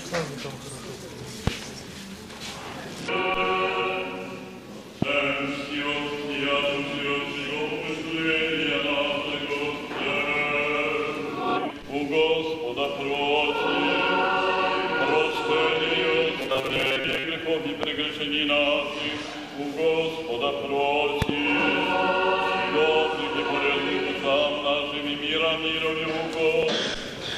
Grzechowi pregrzeszeni nas u Gospoda prosi. mira, mira, mira,